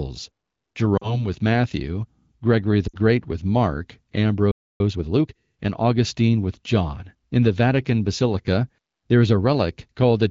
Jerome with Matthew, Gregory the Great with Mark, Ambrose with Luke, and Augustine with John. In the Vatican Basilica, there is a relic called the